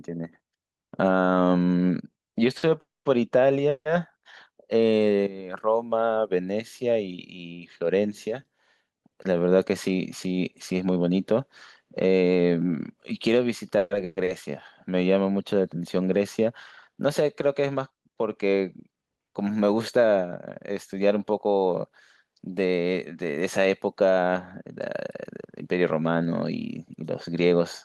tiene. Am, yo estuve por Italia, eh, Roma, Venecia y, y Florencia. La verdad que sí, sí, sí es muy bonito. Eh, y quiero visitar Grecia. Me llama mucho la atención Grecia. No sé, creo que es más porque como me gusta estudiar un poco de, de esa época, la- el Imperio Romano y, y los griegos